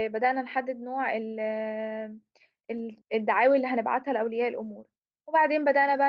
بدأنا نحدد نوع ال- آه، ال- الدعاوي اللي هنبعتها لأولياء الأمور وبعدين بدأنا بقى